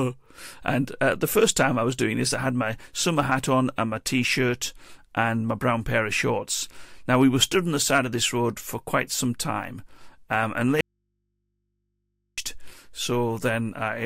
and uh, the first time I was doing this, I had my summer hat on and my t shirt and my brown pair of shorts. Now, we were stood on the side of this road for quite some time. Um, and later changed. So then I,